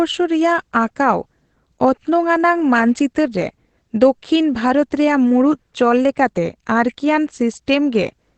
ᱨᱮᱭᱟᱜ ᱟᱸᱠᱟᱣ ᱚᱛᱱᱚᱜᱟᱱᱟᱝ ᱢᱟᱱᱪᱤᱛᱟᱹᱨ ᱨᱮ ᱫᱚᱠᱠᱷᱤᱱ ᱵᱷᱟᱨᱚᱛ ᱨᱮᱭᱟᱜ ᱢᱩᱬᱩᱫ ᱪᱚᱞ ᱞᱮᱠᱟᱛᱮ ᱟᱨᱠᱤᱭᱟᱱ ᱥᱤᱥᱴᱮᱢᱜᱮ